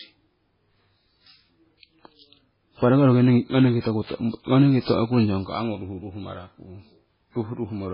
Impah roki oruki ngoniki to' ngoniki to'kungyo ongko angu ruhruh marahkung, ruhruh